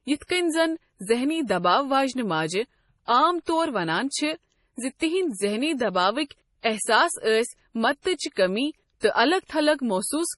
یِتھ کٔنۍ زن ذہنی دباو واجنہِ ماجہِ عام طور ونان چھےٚ زِ تِہِنٛدۍ ذہنی دباوٕکۍ احساس ٲسۍ مدتٕچہِ کٔمی تہٕ الگ تھلگ محسوٗس